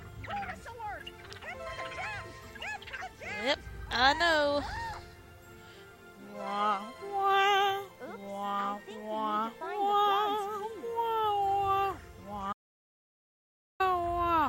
Yep, I know. Wah, wah, wah, wah, wah, wah, wah, wah, wah, wah,